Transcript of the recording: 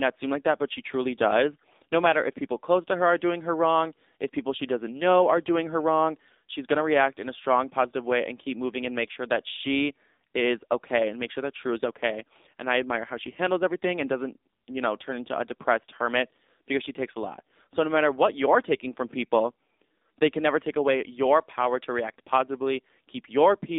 not seem like that, but she truly does. No matter if people close to her are doing her wrong, if people she doesn't know are doing her wrong, she's going to react in a strong, positive way and keep moving and make sure that she is okay and make sure that True is okay. And I admire how she handles everything and doesn't, you know, turn into a depressed hermit because she takes a lot. So no matter what you're taking from people, they can never take away your power to react positively, keep your peace,